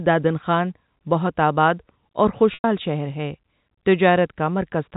پنڈدادن خان بہت آباد اور خوشحال شہر ہےتجارت کا مرکز